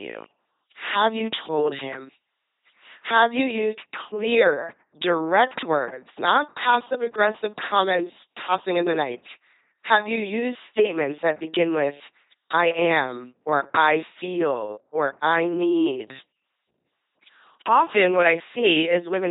you, have you told him? Have you used clear, direct words, not passive aggressive comments passing in the night? Have you used statements that begin with, I am, or I feel, or I need? Often what I see is women